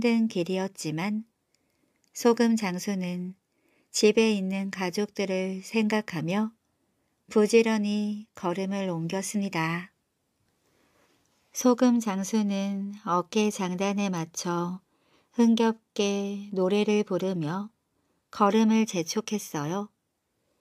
힘든 길이었지만 소금 장수는 집에 있는 가족들을 생각하며 부지런히 걸음을 옮겼습니다. 소금 장수는 어깨 장단에 맞춰 흥겹게 노래를 부르며 걸음을 재촉했어요.